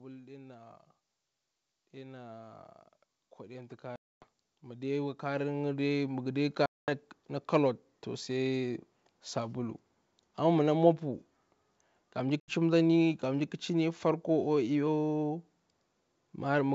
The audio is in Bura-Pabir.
sabulu aɗe na aɗe na koɗamta kariwa, ma de karinga, ma de kari na coloured, to sai sabulu, amma ma na mwapu ga nzan ƙachani na farko akwai ma